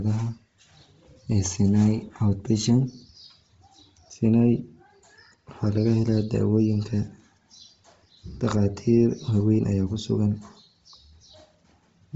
ee sinai waxaa laga hela dawoyin daqatir ayaa kusugan